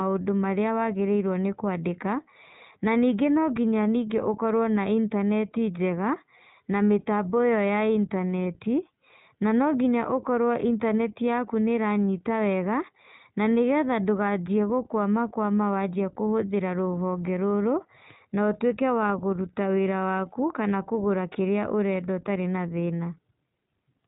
maũndũ marĩa wagĩrĩirwo nĩ kwandĩka. Na ningĩ no nginya ningĩ ũkorwo na intaneti njega, na mĩtambo ĩyo ya intaneti. Na no nginya ũkorwo intaneti yaku nĩ ĩranyita wega, na nĩgetha ndũkanjie gũkwama kwama wanjĩa kũhũthĩra rũhonge rũrũ, na ũtwĩke wa kũruta wĩra wakũ, kana kũgũra kĩrĩa ũrenda ũtarĩ na thĩna.